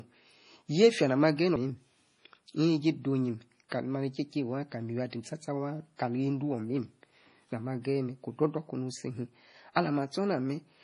yefia na ma. norim. iwey jie. do-onyim. kali mali. che-che waa. kala-adim sta-sta waa. kele-endo-womem na. ma geyi mer. kr. odor-do. kumi. si luim alah ma. astor na mer